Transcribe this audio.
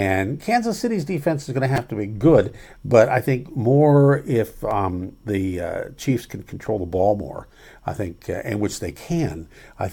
And Kansas City's defense is going to have to be good, but I think more if um, the uh, Chiefs can control the ball more. I think, uh, and which they can, I